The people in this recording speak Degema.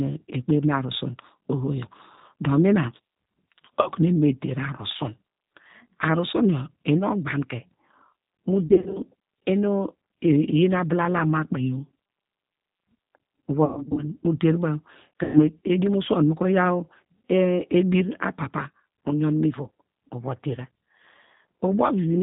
nu ekpev nu arusun, do nuna okunu eni me der arusun, arusun yor ekire nu ogbankoi mu der inu iyi abilala ma kpeyo mu von ubuan mu va der baw, idiomosuon mu kuru yaw ebir apapa mu yun mi ivom muva dera, ubo vivi nu